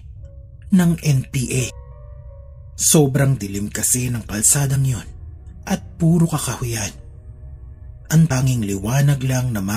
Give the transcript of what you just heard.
ng NPA. Sobrang dilim kasi ng kalsadang yon at puro kakahuyan. Ang tanging liwanag lang na